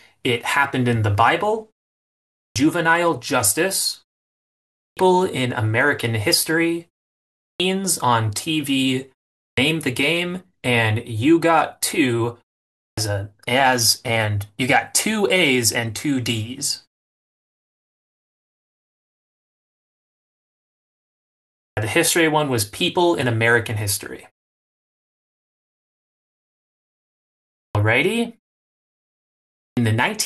It Happened in the Bible, Juvenile Justice, People in American History, Teens on TV, Name the Game, and you got two as a as and you got two A's and two D's. the history one was People in American History. Alrighty. In